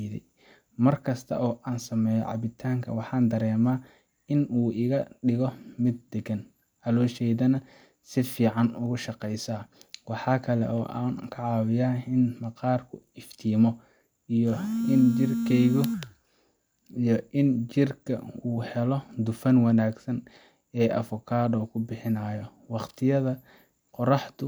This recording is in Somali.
Markasta oo aan sameeyo cabitaankan, waxaan dareemaa in uu iga dhigo mid deggan, calooshaydana si fiican ugu shaqeysa. Waxaa kale oo uu caawiyaa in maqaarku iftiimo, iyo in jirka uu helo dufanka wanaagsan ee avocado gu bixinayo. Waqtiyada qorraxdu